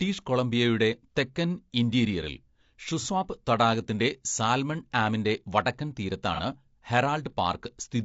British കൊളംബിയയുടെ തെക്കൻ ഇൻറ്റീരിയറിൽ, ഷുസ്വാപ് തടാകത്തിൻ്റെ സാൽമൺ ആംമിൻ്റെ വടക്കൻ തീരത്താണ് ഹെറാൾഡ് പാർക്ക് സ്ഥിതി